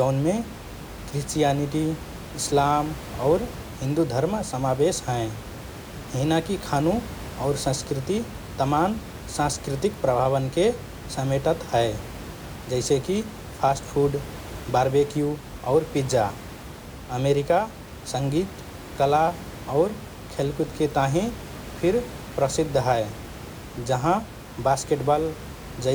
जौनमे क्रिस्चियनिटी, इस्लाम, और हिन्दू धर्म समावेश हएँ । हिनाकि खानु और संस्कृति तमान् सांस्कृतिक प्रभावन्के समेटत हए जैसेकि फास्ट फुड, बारबेक्यु और पिज्जा । अमेरिका संगीत, कला, और खेलकुदके ताहिँ फिर प्रसिद्ध हए जहाँ बास्केटबल